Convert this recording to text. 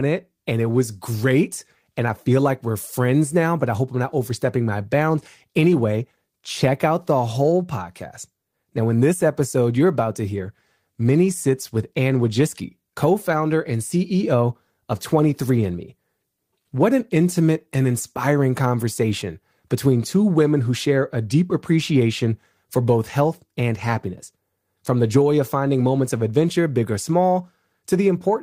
it, and it was great. And I feel like we're friends now, but I hope I'm not overstepping my bounds. Anyway, check out the whole podcast. Now, in this episode you're about to hear, Mini sits with Anne Wojcicki, co founder and CEO of 23andMe. What an intimate and inspiring conversation between two women who share a deep appreciation for both health and happiness. From the joy of finding moments of adventure, big or small, to the importance